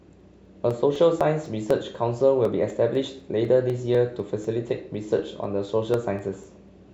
a social science research council will be established later this year to facilitate research on the social sciences